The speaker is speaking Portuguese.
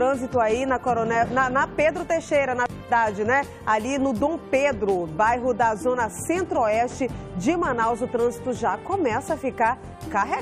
trânsito aí na Coronel, na, na Pedro Teixeira, na cidade, né? Ali no Dom Pedro, bairro da zona centro-oeste de Manaus, o trânsito já começa a ficar